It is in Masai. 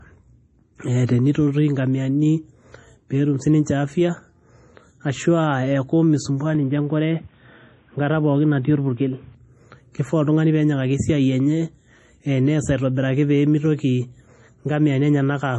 tenitoti inkamiyani peetum sininche afya ashua eeku misumbua ninche enkure enkata pookin natii orpurkel kifaa oltung'ani penyikaki esiai enye eh nees aitobiraki pemitoki inkamiyani enyenak